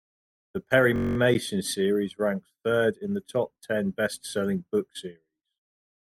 The Perry Mason series ranks third in the top ten best selling book series.